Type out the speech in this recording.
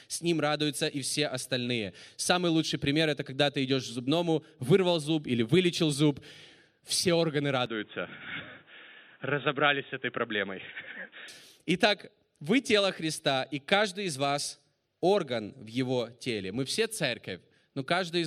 с ним радуются и все остальные. Самый лучший пример – это когда ты идешь к зубному, вырвал зуб или вылечил зуб, все органы радуются разобрались с этой проблемой. Итак, вы тело Христа, и каждый из вас орган в его теле. Мы все церковь, но каждый из